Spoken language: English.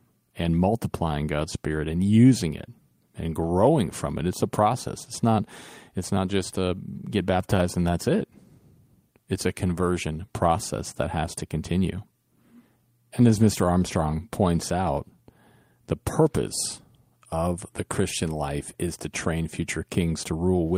and multiplying God's Spirit and using it and growing from it. It's a process. It's not it's not just a uh, get baptized and that's it. It's a conversion process that has to continue. And as Mr. Armstrong points out, the purpose of the Christian life is to train future kings to rule